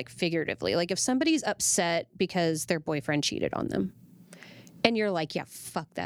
like figuratively, like if somebody's upset because their boyfriend cheated on them, and you're like, yeah, fuck that